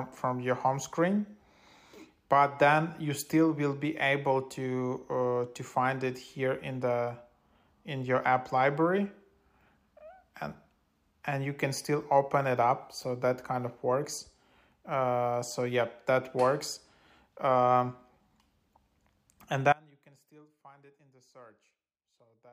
from your home screen. But then you still will be able to uh, to find it here in the in your app library. And and you can still open it up. So that kind of works. Uh, so yep, that works. Um, and then